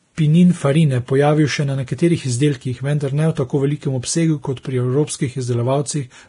Pininfarine pojavil še na nekaterih izdelkih, vendar ne v tako velikem obsegu kot pri evropskih izdelovalcih